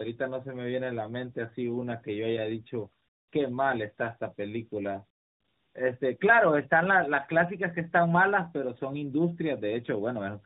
Ahorita no se me viene a la mente así una que yo haya dicho, qué mal está esta película. Este, claro, están la- las clásicas que están malas, pero son industrias. De hecho, bueno, es-